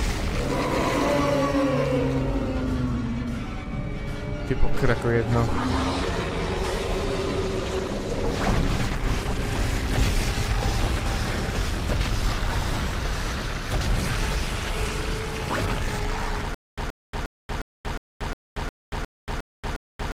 Typu krako jedno.